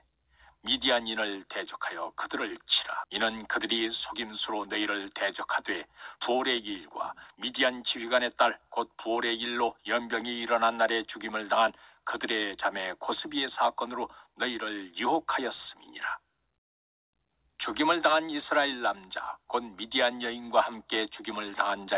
미디안인을 대적하여 그들을 치라 이는 그들이 속임수로 너희를 대적하되 부월의 일과 미디안 지휘관의 딸 곧 부월의 일로 연병이 일어난 날에 죽임을 당한 그들의 자매 고스비의 사건으로 너희를 유혹하였음이니라. 죽임을 당한 이스라엘 남자 곧 미디안 여인과 함께 죽임을 당한